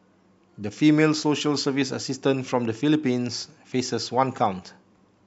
the female social service assistant from the Philippines faces one count